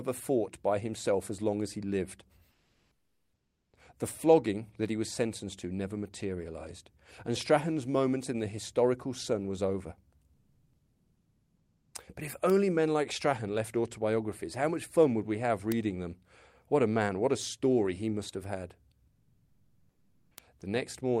fort by himself as long as he lived. The flogging that he was sentenced to never materialized, and Strahan's moment in the historical sun was over. But if only men like Strahan left autobiographies, how much fun would we have reading them? What a man, what a story he must have had. The next